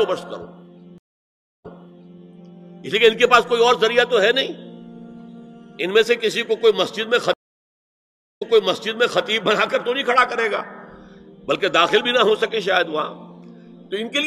बंदोबस्त करो इसलिए इनके पास कोई और जरिया तो है नहीं इनमें से किसी को कोई मस्जिद में खतीब बनाकर तो नहीं खड़ा करेगा बल्कि दाखिल भी ना हो सके शायद वहां तो इनके